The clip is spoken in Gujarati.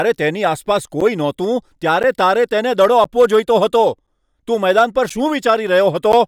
તેની આસપાસ કોઈ નહોતું ત્યારે તારે તેને દડો આપવો જોઈતો હતો. તું મેદાન પર શું વિચારી રહ્યો હતો?